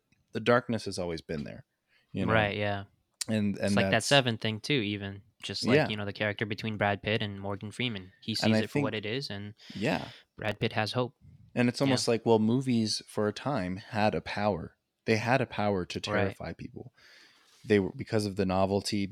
the darkness has always been there. You know? Right, yeah. And, and it's like that seven thing too, even just like, yeah. you know, the character between Brad Pitt and Morgan Freeman. He sees it think, for what it is and yeah. Brad Pitt has hope. And it's almost yeah. like, well, movies for a time had a power. They had a power to terrify right. people. They were because of the novelty,